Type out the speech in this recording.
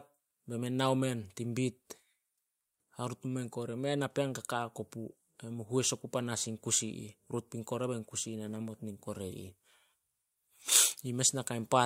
be men nao men tin bit. Harut mumeh in kore, mei a napean ka ka ai kopu. Men mu hois oku panas in kus i ih. Rut puin kore, bein kus i ih namot nin kore. Yi mes nakai paat